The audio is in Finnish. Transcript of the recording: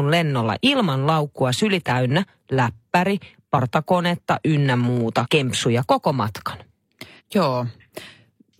lennolla ilman laukkua sylitäynnä läppäri, partakonetta ynnä muuta kempsuja koko matkan? Joo,